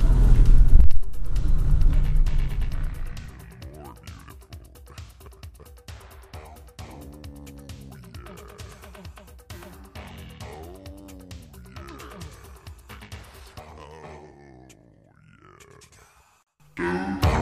Thank oh,